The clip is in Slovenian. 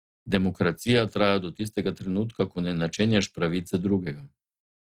Demokracija traja do tistega trenutka, ko ne načenjaš pravice drugega.